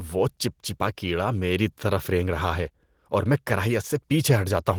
وہ چپچپا کیڑا میری طرف رینگ رہا ہے اور میں کراہیت سے پیچھے ہٹ جاتا ہوں۔